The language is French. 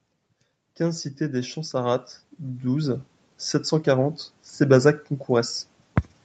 quinze cité des Camps Sarrats, douze, sept cent quarante, Sébazac-Concourès